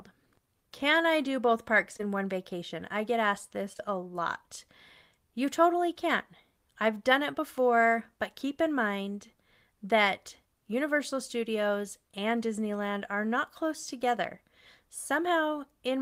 Can I do both parks in one vacation? I get asked this a lot. You totally can. I've done it before, but keep in mind that Universal Studios and Disneyland are not close together somehow in